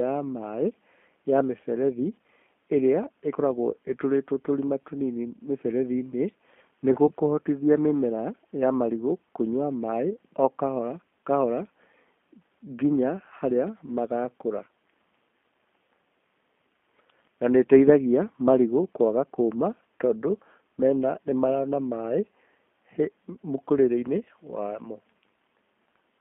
ya maaĩ ya mĩberethi ĩrĩa ĩkoragwo ĩtũritwo tũrima tũnini mĩberethi-inĩ, nĩguo kũhotithia mĩmera ya marigũ kũnyua maaĩ o kahora kahora nginya harĩa magakũra. Na nĩ ĩteithagia marigũ kwaga kũũma tondũ nĩ marona maaĩ mũkũrĩre-inĩ wamo.